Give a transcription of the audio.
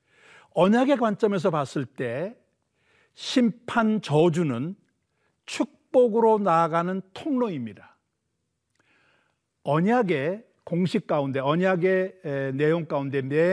언약의 관점에서 봤을 때 심판 저주는 축복으로 나아가는 통로입니다. 언약의 공식 가운데 언약의 내용 가운데 맨